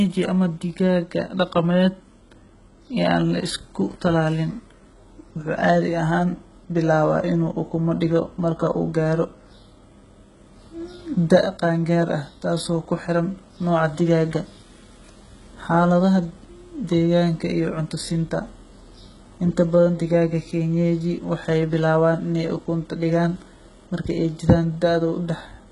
ama digaga daqameed yan laisku talaalin wuxu cadi ahan bilaaba inu ukuma digo marka u karo da'a qaangar ah tas o kuxeran noca digaga xaladaha deganka iyo cuuto siinta intabadan digaga kienyejiga waxay bilaban inay ukuunta digan marka ay jiran daada u